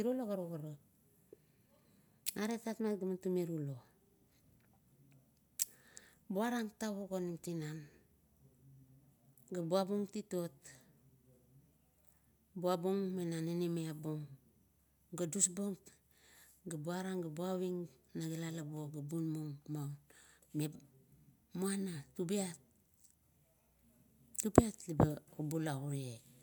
tiro la karukarai. Aret tatmat ga tume rulo, buarang tovuk onim tinan ga puabung titot, buabung mena ninimiap buong, ga dusbuong ga burang ga buaving na kilalap buo ga bumung maun, muana tubiat, tubiat lab obula ure,